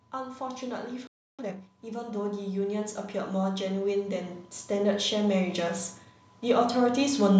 unfortunately for them even though the unions appeared more genuine than standard sham marriages the authorities were